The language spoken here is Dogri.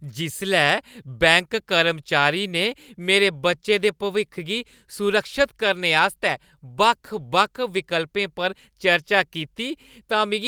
जिसलै बैंक कर्मचारी ने मेरे बच्चे दे भविक्ख गी सुरक्षत करने आस्तै बक्ख-बक्ख विकल्पें पर चर्चा कीती तां मिगी